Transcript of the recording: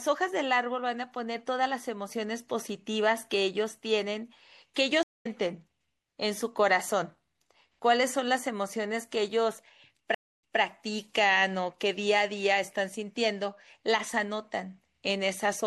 hojas del árbol van a poner todas las emociones positivas que ellos tienen, que ellos sienten en su corazón. ¿Cuáles son las emociones que ellos practican o que día a día están sintiendo? Las anotan en esas